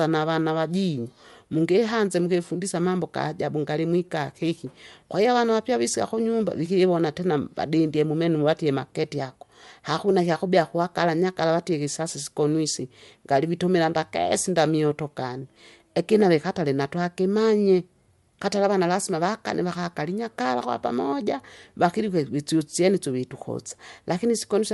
nava- navajinyu, mungihanza mukifundise amambo gajabu ngalimwika keki. Kwahiyo avana vapya visika kunyumba vikivona tena mbadindie mumenu muvatie maketi ako. Hakuna kyakubea kwakala nyakara latie ikisasi sikonuisi, ngalivitumila ndakesi ndamiotokani, lakini alikatare natwakimanye, katara avana lasima vakanye vakakalinyakala kwapamoja, vakilikwe visusyene isyo vitukosa. Lakini sikwenuse